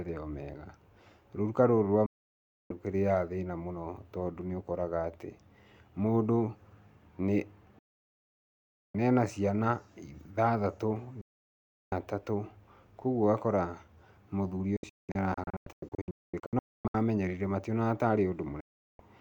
mega. Rũruka rũrũ rwa rũkĩrĩaga thĩna mũno tondũ nĩũkoraga atĩ, mũndũ nĩ na ena ciana ithathatũ atatũ, kũoguo ũgakora mũthuri ũcio nĩarahana ta ĩkũhinyĩrĩka. No nĩmamenyerire mationaga taarĩ ũndũ mũnene.